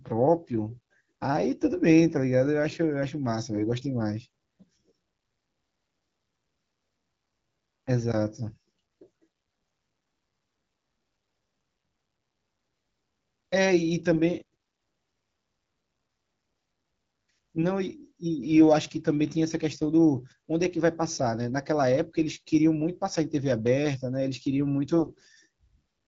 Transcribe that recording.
impróprio, aí tudo bem, tá ligado? Eu acho, eu acho massa, velho, eu gosto demais. Exato. É, e também, não, e, e e eu acho que também tem essa questão do onde é que vai passar, né? Naquela época eles queriam muito passar em TV aberta, né? Eles queriam muito